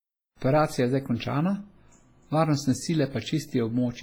Operacija je zdaj končana, varnostne sile pa čistijo območje.